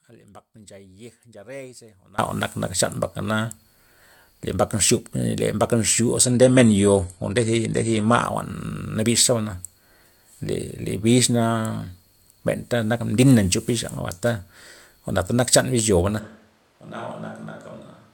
jwa'n nak chan mbak jwa'na le mbak nxu', le mbak nxu'ze nde men yo' o nde zi- nde zi ma' jwa'n nabixa, le- le bix na benta nak mdin nchu bix jwan'ta jwa'nata nak chan bix yo'bana. jwa'na jwa'n nak- nak gab